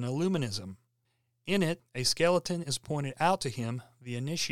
Illuminism. In it, a skeleton is pointed out to him, the initiate,